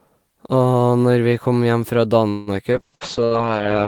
Og når vi kom hjem fra Dana Cup, så har jeg